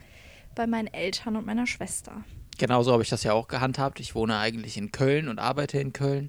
bei meinen Eltern und meiner Schwester. Genauso habe ich das ja auch gehandhabt. Ich wohne eigentlich in Köln und arbeite in Köln